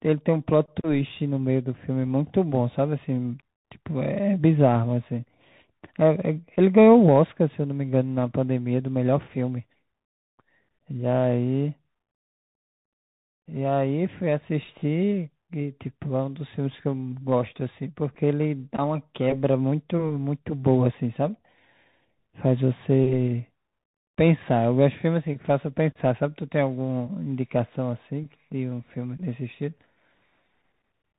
ele tem um plot twist no meio do filme muito bom, sabe? Assim, tipo, é bizarro, assim. É, é- ele ganhou o Oscar, se eu não me engano, na pandemia do melhor filme. E aí, e aí fui assistir e, tipo, é um dos filmes que eu gosto, assim, porque ele dá uma quebra muito, muito boa, assim, sabe? Faz você pensar. Eu gosto de filmes assim que façam pensar, sabe? Tu tem alguma indicação, assim, de um filme desse estilo?